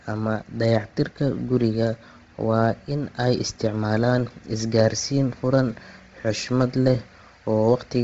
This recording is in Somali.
ama dayactirka guriga, waa in ay isticmaalaan isgaarsiin furan, xushmad leh oo waqtigeeda